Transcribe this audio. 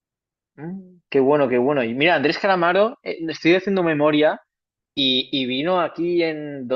Mm, Qué bueno, qué bueno. Y mira, Andrés Calamaro, eh, estoy haciendo memoria y, y vino aquí en